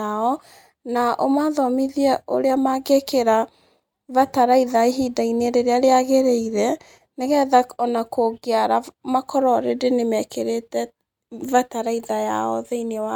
yao, na ũmathomithie ũrĩa mangĩkĩra bataraitha ihinda-inĩ rĩrĩa rĩagĩrĩire, nĩ getha ona kũngĩara makorwo already nĩmekĩrĩte bataraitha yao thĩ-inĩ wa